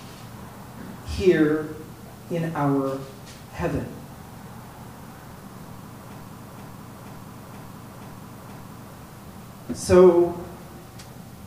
Here, in our heaven. So,